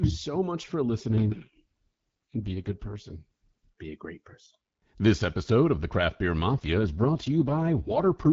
so much for listening and be a good person. Be a great person. This episode of the Craft Beer Mafia is brought to you by Waterproof